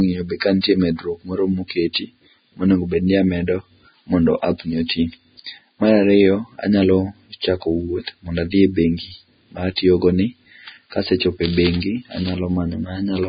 ng'iyo kantie medruok moro moketi monego bedni amedo mondo app ni otii. Marariyo anyalo chako wuoth mondo adhi e bengi matiyogoni kasechopo ebengi anyamanyo ng'ama nyalo